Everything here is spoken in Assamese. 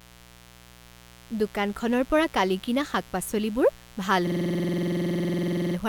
দোকানখনৰ পৰা কালি কিনা শাক পাচলিবোৰ ভাল